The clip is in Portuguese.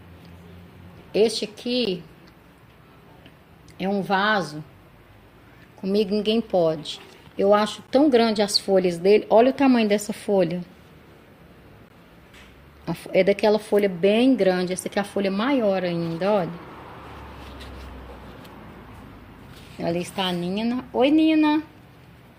Este aqui é um vaso. Comigo ninguém pode. Eu acho tão grande as folhas dele. Olha o tamanho dessa folha. É daquela folha bem grande. Essa aqui é a folha maior ainda, olha. Ali está a Nina. Oi, Nina.